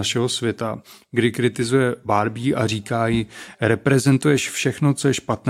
našeho světa, kdy kritizuje Barbie a říká jí, reprezentuješ všechno, co je špatné